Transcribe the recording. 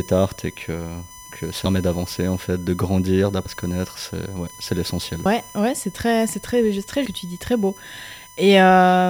tartes et que, que ça permet d'avancer, en fait, de grandir, d'apprendre à se connaître. C'est ouais, l'essentiel. Ouais, ouais c'est très, très, très que tu dis, très beau. Et euh,